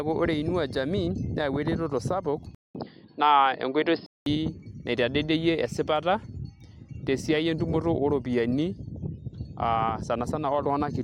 ore inua jamii neyawua eretoto sapuk naa enkoitoi sii naitadedeyie esipata tesiai entumoto ooropiyiani aa sanasana oltung'anak